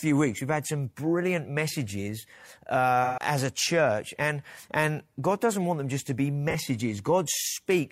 few weeks, we've had some brilliant brilliant messages uh, as a church. And, and God doesn't want them just to be messages. God speaks